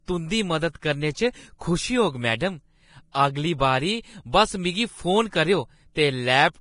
तुंʼदी मदद करने च खुशी होग, मैडम। अगली बारी बस्स मिगी फोन करेओ ते लैपटाप